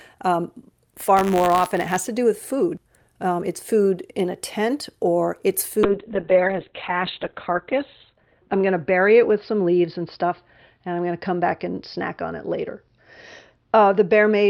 Um, far more often, it has to do with food. Um, it's food in a tent, or it's food the bear has cached a carcass. I'm going to bury it with some leaves and stuff and I'm going to come back and snack on it later. Uh, the bear may